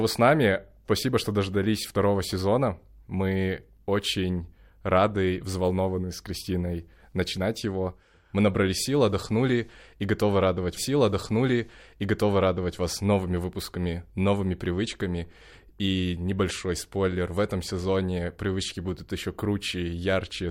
вы с нами. Спасибо, что дождались второго сезона. Мы очень рады, взволнованы с Кристиной начинать его. Мы набрали сил, отдохнули и готовы радовать вас новыми выпусками, новыми привычками. И небольшой спойлер, в этом сезоне привычки будут еще круче, ярче,